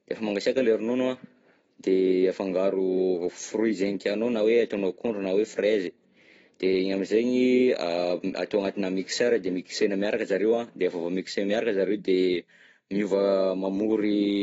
de efa mangasiaka le ronono an de afangaro fruit zegny tianao na hoe ataonao akondro na hoe frezy, de iny am'zegny atao agnatina mixeur, de mixena miaraka zareo an, de efa vao mixer miaraka zareo de miova mamory,